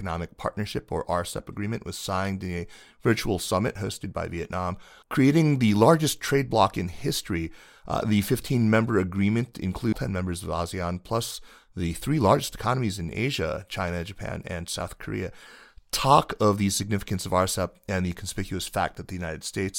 Economic Partnership, or RCEP, agreement was signed in a virtual summit hosted by Vietnam, creating the largest trade bloc in history. Uh, the 15 member agreement includes 10 members of ASEAN, plus the three largest economies in Asia China, Japan, and South Korea talk of the significance of RCEP and the conspicuous fact that the United States